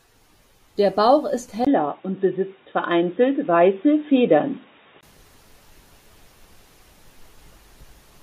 Der Bauch ist heller und besitzt vereinzelt weiße Federn.